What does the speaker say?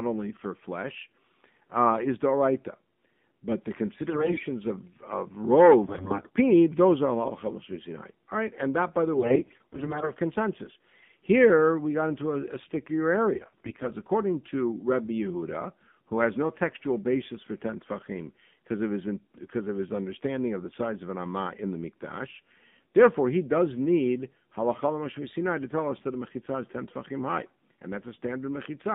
only for flesh, uh, is doraita. But the considerations of, of Rove and Makpid, those are halacha Masri Sinai. All right, and that, by the way, was a matter of consensus. Here we got into a, a stickier area because according to Rabbi Yehuda, who has no textual basis for ten tefachim because of his because of his understanding of the size of an amah in the mikdash, therefore he does need halachah Masri Sinai to tell us that a mechitzah is ten tefachim high, and that's a standard mechitzah